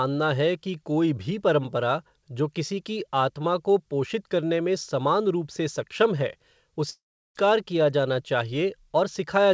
मानना है कि कोई भी परंपरा जो किसी के आत्मा को पोषित करने में समान रूप से सक्षम है, उसे स्वीकार किया जाना चाहिए और सिखाया